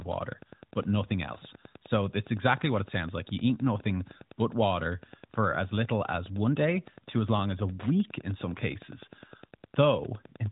of water, but nothing else. So it's exactly what it sounds like. You eat nothing but water for as little as one day to as long as a week in some cases. Though, in